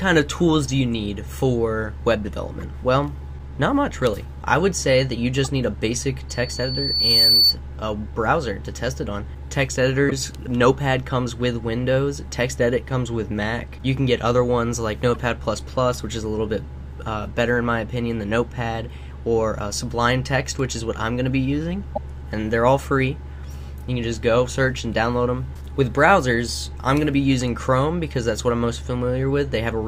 kind of tools do you need for web development? Well, not much really. I would say that you just need a basic text editor and a browser to test it on. Text editors, Notepad comes with Windows, TextEdit comes with Mac. You can get other ones like Notepad++, which is a little bit uh, better in my opinion than Notepad, or uh, Sublime Text, which is what I'm going to be using, and they're all free. You can just go search and download them. With browsers, I'm going to be using Chrome because that's what I'm most familiar with. They have a